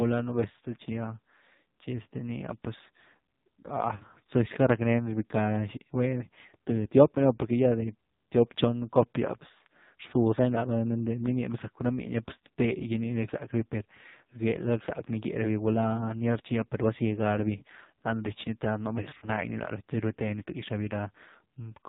gulá npu vez zth rchi’ah tchi este nii ah pues a´h zëzy ga rackneeni rbícaa xí’h, th tiop ni va por que ya de tiop xon comp gy a pues rzuuz zani larva, niini nía pues, zacu rá miny ah th té ni rack zack rye rabi, per géel gy gack zack ni gýe rabi gulá nickla rtxí, per vazye gá rabi lany laditx ni te nú vez run-nai ni la rabi te rbé teeni thëx raby ra